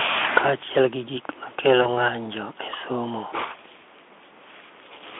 Kaachiel gi gik ma kelo ng�anjo, somo,